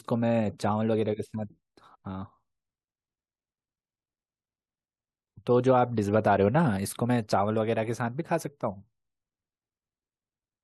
इसको मैं चावल वगैरह के साथ हाँ तो जो आप डिश बता रहे हो ना इसको मैं चावल वगैरह के साथ भी खा सकता हूँ